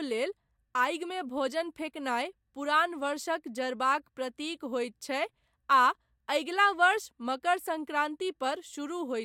लेल, आगिमे भोजन फेकनाय पुरान वर्षक जरबाक प्रतीक होइत छै आ अगिला वर्ष मकर सङ्क्रान्ति पर शुरू होइत